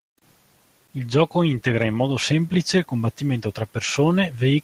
Il gioco integra in modo semplice il combattimento tra persone, veicoli